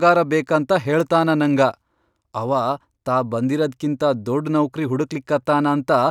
ಪಗಾರ ಬೇಕಂತ ಹೇಳತನಾ ನಂಗ, ಅವಾ ತಾ ಬಂದಿರದ್ಕಿಂತ ದೊಡ್ ನೌಕ್ರಿ ಹುಡಕ್ಲಿಕತ್ತಾನ ಅಂತ